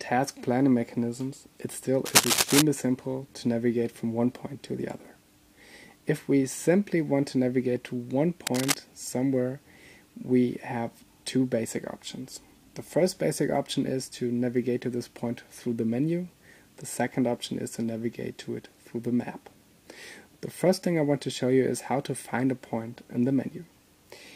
task planning mechanisms, it still is extremely simple to navigate from one point to the other. If we simply want to navigate to one point somewhere, we have two basic options. The first basic option is to navigate to this point through the menu. The second option is to navigate to it through the map. The first thing I want to show you is how to find a point in the menu.